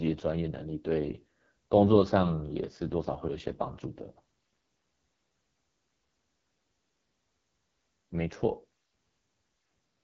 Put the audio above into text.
己的专业能力，对工作上也是多少会有一些帮助的，没错，